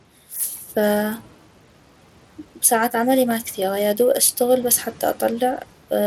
فساعات عملي ما كثيغا يادوب اشتغل بس حتى اطلع